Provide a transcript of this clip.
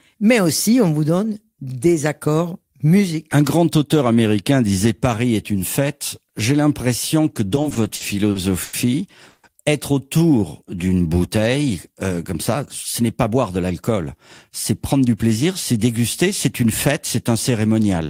mais aussi on vous donne des accords musique. Un grand auteur américain disait Paris est une fête. J'ai l'impression que dans votre philosophie, être autour d'une bouteille euh, comme ça, ce n'est pas boire de l'alcool, c'est prendre du plaisir, c'est déguster, c'est une fête, c'est un cérémonial.